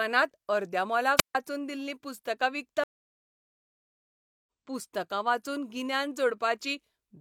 दुकानांत अर्द्या मोलाक वाचून दिल्लीं पुस्तकां विकतात पुस्तकां वाचून गिन्यान जोडपाची